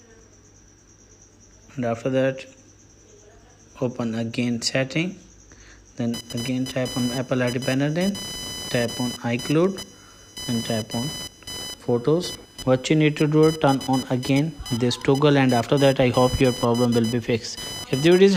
And after that open again setting then again tap on Apple ID panel. then tap on iCloud and tap on photos what you need to do turn on again this toggle and after that i hope your problem will be fixed if the video is